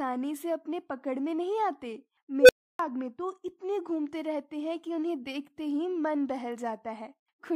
आसानी से अपने पकड़ में नहीं आते बाग में तो इतने घूमते रहते हैं कि उन्हें देखते ही मन बहल जाता है